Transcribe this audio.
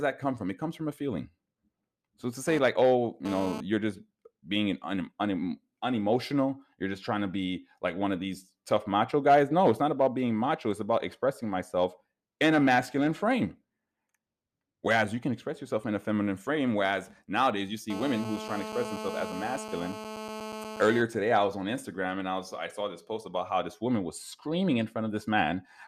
that come from? It comes from a feeling. So to say, like, oh, you know, you're just being an un, un, unemotional, you're just trying to be like one of these tough macho guys. No, it's not about being macho, it's about expressing myself in a masculine frame. Whereas you can express yourself in a feminine frame, whereas nowadays you see women who's trying to express themselves as a masculine earlier today I was on Instagram and I was I saw this post about how this woman was screaming in front of this man